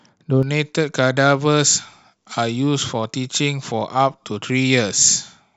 donated cadavers are used for teaching for up to three years